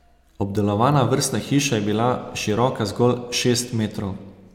Obdelovana vrstna hiša je bila široka zgolj šest metrov.